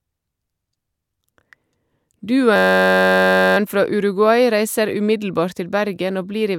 Duoen fra Uruguay reiser umiddelbart til Bergen, og blir i